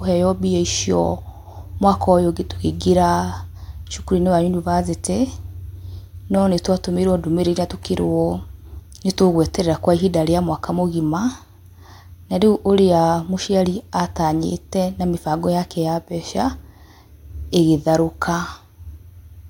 tũkũheo mbia icio mwaka ũyũ ũngĩ tũkĩingĩra cukuru-inĩ wa unibacĩtĩ no nĩ twatũmĩirwo ndũmĩrĩri na tũkĩrwo nĩ tũ gweterera kwa ihinda rĩa mwaka mũgima na rĩu ũrĩa mũciari atanyĩte na mĩbango yake ya mbeca ĩgĩtharũka.